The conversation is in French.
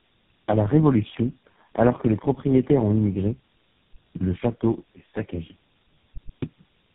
À la Révolution, alors que les propriétaires ont émigré, le château est saccagé.